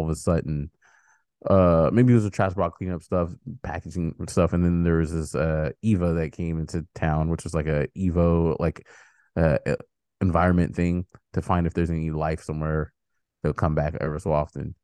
of a sudden, uh, maybe it was a trash bot cleaning up stuff, packaging stuff, and then there was this uh Eva that came into town, which was like a Evo like uh environment thing to find if there's any life somewhere. They'll come back ever so often